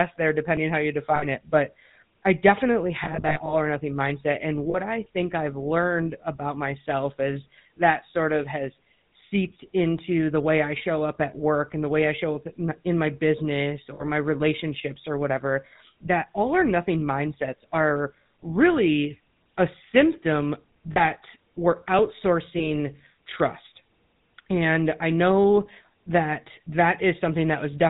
there, depending how you define it. But I definitely had that all or nothing mindset. And what I think I've learned about myself is that sort of has seeped into the way I show up at work and the way I show up in my business or my relationships or whatever. That all or nothing mindsets are really a symptom that we're outsourcing trust. And I know that that is something that was